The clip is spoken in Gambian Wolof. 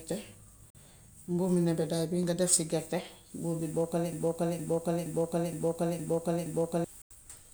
gerte, mbuumu nebedaay bii nga def si gerte. Boobi it boo ko lekkee